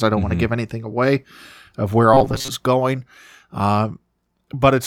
I don't mm-hmm. want to give anything away of where all this is going. Um, but it's